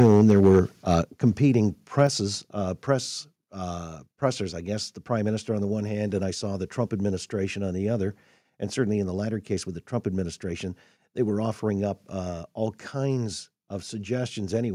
noon, there were uh, competing presses, uh, press uh, pressers, I guess, the prime minister on the one hand, and I saw the Trump administration on the other. And certainly in the latter case with the Trump administration, they were offering up uh, all kinds of suggestions anyway